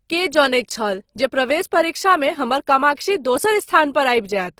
के जनैत छल जे प्रवेश परीक्षामे हमर कामाक्षी दोसर स्थान पर आबि जायत?